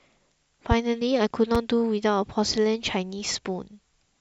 finally I could not do without a porcelain Chinese spoon